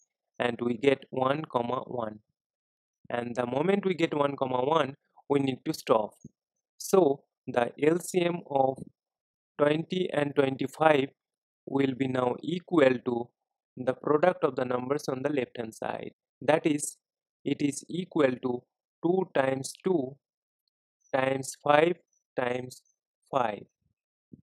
and we get 1 comma 1 and the moment we get 1 comma 1 we need to stop so the LCM of 20 and 25 will be now equal to the product of the numbers on the left hand side that is it is equal to 2 times 2 times 5 times 5